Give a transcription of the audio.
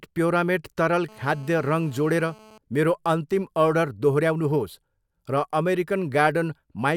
प्योरामेट तरल खाद्य रङ जोडेर मेरो अन्तिम अर्डर दोहोऱ्याउनुहोस् र अमेरिकन गार्डन